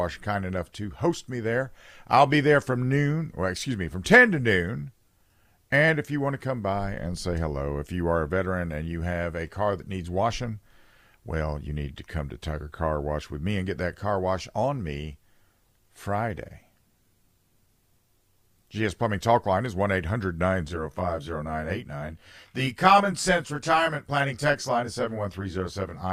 Wash are kind enough to host me there. I'll be there from noon, or excuse me, from 10 to noon. And if you want to come by and say hello, if you are a veteran and you have a car that needs washing, well, you need to come to Tiger Car Wash with me and get that car wash on me Friday. GS Plumbing Talk Line is 1 800 905 0989. The Common Sense Retirement Planning Text Line is 71307. I